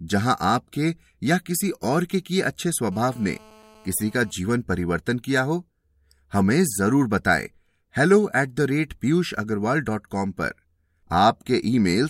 जहां आपके या किसी और के किए अच्छे स्वभाव ने किसी का जीवन परिवर्तन किया हो हमें जरूर बताएं hello at the rate Piyush Agarwal dot com पर आपके ईमेल्स